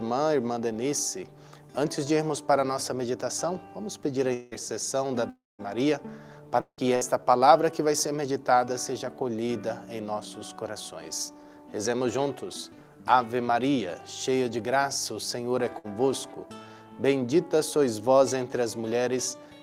irmã, irmã Denise. Antes de irmos para a nossa meditação, vamos pedir a intercessão da Maria para que esta palavra que vai ser meditada seja acolhida em nossos corações. Rezemos juntos. Ave Maria, cheia de graça, o Senhor é convosco. Bendita sois vós entre as mulheres,